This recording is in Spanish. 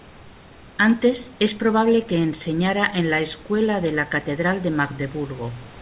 Antes, es probable que enseñara en la escuela de la catedral de Magdeburgo.